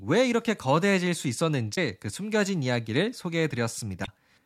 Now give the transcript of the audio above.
왜 이렇게 거대해질 수 있었는지 그 숨겨진 이야기를 소개해 드렸습니다.